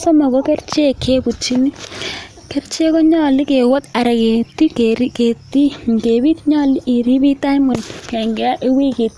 somok ko kerichek che ibutyin, kerichek konyolu nyolu ibit wikit